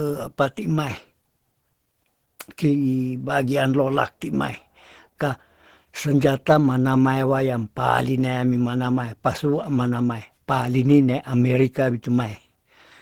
apa ti maeh kei bagian lolak ki mae ka senjata mana mae wayam palinea mimana mae pasuwu mana mae palinine ambe rika bitumae.